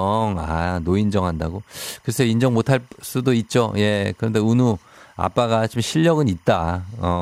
아, 노인정 한다고? 글쎄, 인정 못할 수도 있죠. 예. 그런데 은우, 아빠가 좀 실력은 있다. 어,